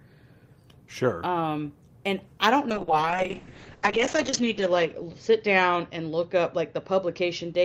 Sure. Um and I don't know why. I guess I just need to like sit down and look up like the publication